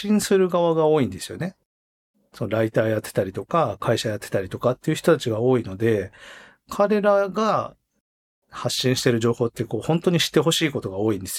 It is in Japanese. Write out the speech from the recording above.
信する側が多いんですよね。そのライターやってたりとか、会社やってたりとかっていう人たちが多いので、彼らが発信してる情報ってこう本当に知ってほしいことが多いんです